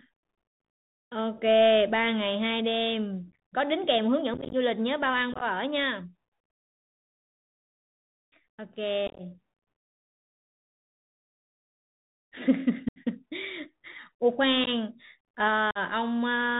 Ok, ba ngày 2 đêm. Có đính kèm hướng dẫn viên du lịch nhớ bao ăn bao ở nha. Ok. Ủa khoan, ờ, ông ờ,